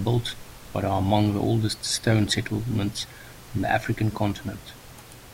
built what are among the oldest stone settlements on the African continent.